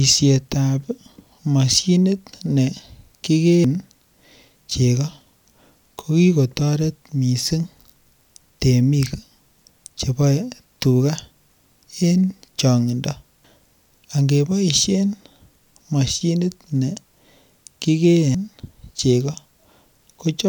Boisiet ab mashinit ne kigeen chego ko ki kotoret mising temik cheboe tuga en changindo angeboisien mashinit nekigeen chego ko